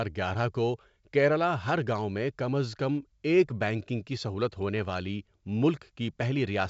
گیارہ کو کیرالہ ہر گاؤں میں کم از کم ایک بینکنگ کی سہولت ہونے والی ملک کی پہلی ریاست